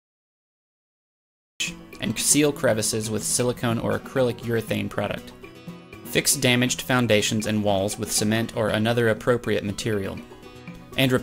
mesh, and seal crevices with silicone or acrylic urethane product. Fix damaged foundations and walls with cement or another appropriate material. And